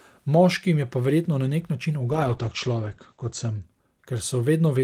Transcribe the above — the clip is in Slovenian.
Moškim je pa verjetno na nek način ugajal tak človek, kot sem, ker so vedno